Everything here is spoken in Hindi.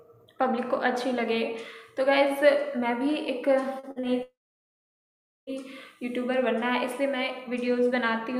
पब्लिक को अच्छी लगे तो गैस मैं भी एक नई यूट्यूबर बनना है इसलिए मैं वीडियोस बनाती हूँ